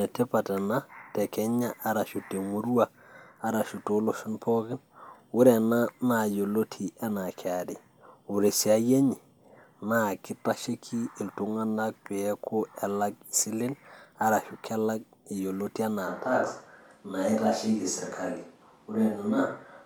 enetipat ana te Kenya arashu te murrua arashu te loshon pookin, ore ena naa yioloti anaa KRA ore siaai enye naa keitasheki ltunganak peaku elak silen arashu kelak yeloti anaa tax naitasheki sirkali, ore nena